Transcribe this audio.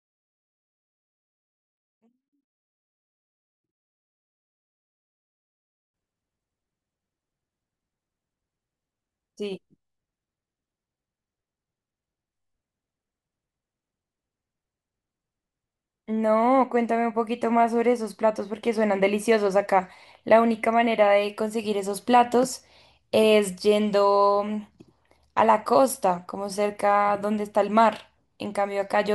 Mm, Sí. No, cuéntame un poquito más sobre esos platos porque suenan deliciosos acá. La única manera de conseguir esos platos es yendo mm, a la costa, como cerca donde está el mar. En cambio acá yo